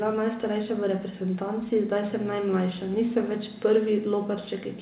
bila najstarejša v reprezentanci, zdaj sem najmlajša, nisem več prvi loparček